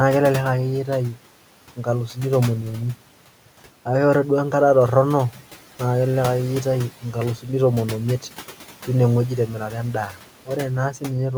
naa kelelek akeyie aitayu nkalusuni tomon iuni. kake ore duo enkata torono elelek ake intayu nkalusuni tomon oimiet teina wueji temirata edaa. Ore naa sii ninye too